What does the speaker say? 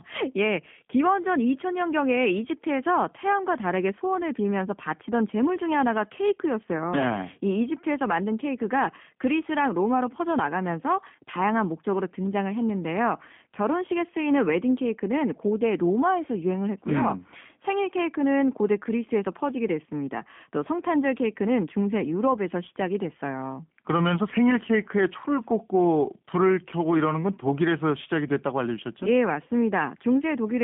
예. 기원전 2000년경에 이집트에서 태양과 달에게 소원을 빌면서 바치던 재물 중에 하나가 케이크였어요. 네. 이 이집트에서 만든 케이크가 그리스랑 로마로 퍼져나가면서 다양한 목적으로 등장을 했는데요. 결혼식에 쓰이는 웨딩 케이크는 고대 로마에서 유행을 했고요. 음. 생일 케이크는 고대 그리스에서 퍼지게 됐습니다. 또 성탄절 케이크는 중세 유럽에서 시작이 됐어요. 그러면서 생일 케이크에 초를 꽂고 불을 켜고 이러는 건 독일에서 시작이 됐다고 알려주셨죠? 예, 맞습니다. 중세